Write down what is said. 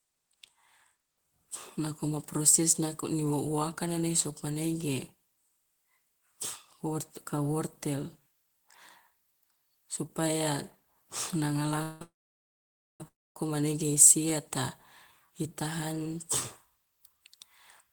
Nako ma proses nako ni wo wa akana ne sokmanege wor- ka wortel, supaya nanga lako manege i siyata, i tahan